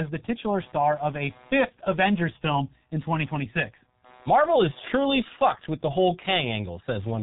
as the titular star of a fifth Avengers film in 2026. Marvel is truly fucked with the whole Kang angle, says one